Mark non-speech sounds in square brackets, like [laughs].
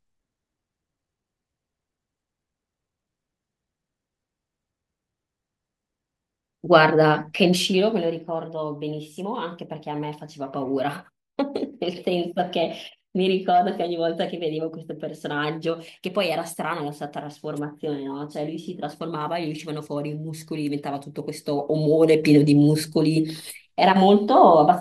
Guarda, Kenshiro me lo ricordo benissimo, anche perché a me faceva paura, [laughs] nel senso che mi ricordo che ogni volta che vedevo questo personaggio, che poi era strana la sua trasformazione, no? Cioè lui si trasformava e gli uscivano fuori i muscoli, diventava tutto questo omone pieno di muscoli. Era molto, abbastanza